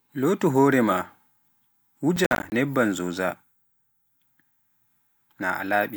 lotu horeema nwuja nebban zoza.